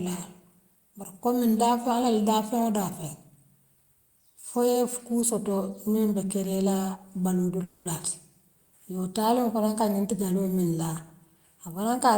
laa bari kuwoo min daa fo allah le daa feŋ daa feŋ fooye kuu sotoo miŋ be keeriŋ ila baluu dulaa ti yoo taaliŋ fanaŋ ŋkaa ňanta jalloo yee min laa afanaň kaa